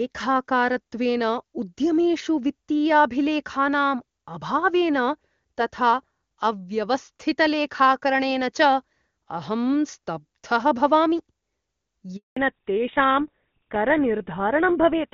लेखाकारत्वेन, उद्यमेषु वित्तीयाभिलेखानां अभावेन तथा अव्यवस्थितलेखाकरणेन च अहं स्तब्धः भवामि, येन तेषां करनिर्धारणं भवेत्।